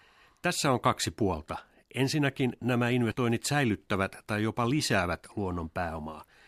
Tässä on kaksi puolta. Ensinnäkin nämä investoinnit säilyttävät tai jopa lisäävät luonnon pääomaa.